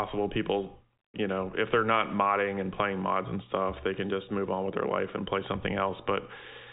possible people, you know, if they're not modding and playing mods and stuff, they can just move on with their life and play something else. But,